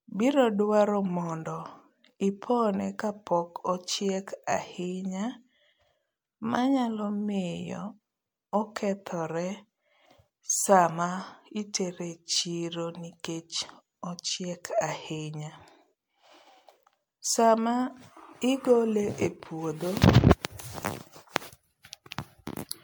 biro dwaro mondo ipone ka pok ochiek ahinya manyalo miyo okethore sama itere chiro nikech ochiek ahinya. Sama igole e puodho,